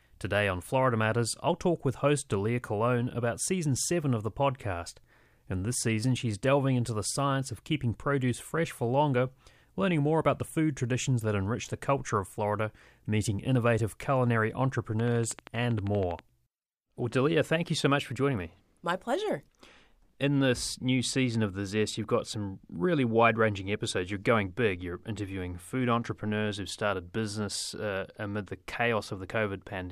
Today on Florida Matters, I'll talk with host Dalia Colón about season 7 of the podcast. In this season, she's delving into the science of keeping produce fresh for longer, learning more about the food traditions that enrich the culture of Florida, meeting innovative culinary entrepreneurs, and more. Well, Dalia, thank you so much for joining me. My pleasure in this new season of The Zest, you've got some really wide ranging episodes. You're going big. You're interviewing food entrepreneurs who've started business uh, amid the chaos of the COVID pandemic.